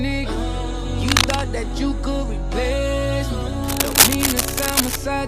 nigga. You thought that you could replace me. Don't mean to sound